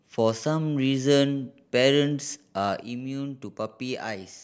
for some reason parents are immune to puppy eyes